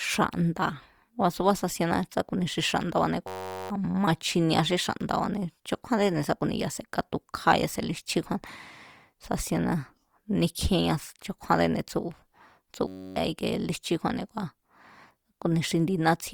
xa̱nda̱ ngua̱ suba sasienná, ku̱ni xi xa̱nda̱bane̱ ma chiniea xí xa̱nda̱ba̱ne̱, chokjúándéne̱ ya̱ se̱ kátukjá ya̱ se̱ líjchí kjúán, sasienná níkjíéñá chokjúándéne̱ tsú tsúba ya̱a ikee líjchí kjúán kua̱ ku̱ni xi indi